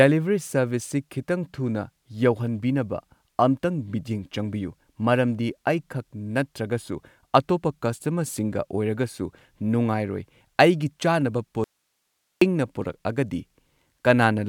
delivery ꯁꯔꯕꯤꯁꯁꯤ ꯈꯤꯠꯇꯪ ꯊꯨꯅ ꯌꯧꯍꯟꯕꯤꯅꯕ ꯑꯝꯇꯪ ꯃꯤꯠꯌꯦꯡ ꯆꯪꯕꯤꯌꯨ ꯃꯔꯝꯗꯤ ꯑꯩ ꯈꯛ ꯅꯠꯇ꯭ꯔꯒꯁꯨ ꯑꯇꯣꯞꯄ ꯀꯁꯇꯃꯔꯁꯤꯡꯒ ꯑꯣꯏꯔꯒꯁꯨ ꯅꯨꯡꯉꯥꯏꯔꯣꯏ ꯑꯩꯒꯤ ꯆꯥꯅꯕ ꯏꯪꯅ ꯄꯨꯔꯛꯑꯒꯗꯤ ꯀꯅꯥꯅ